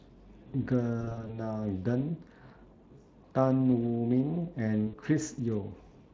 Abisheganaden Tan Wu Meng and Chris Yeo